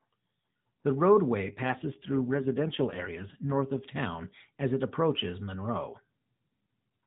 The roadway passes through residential areas north of town as it approaches Monroe.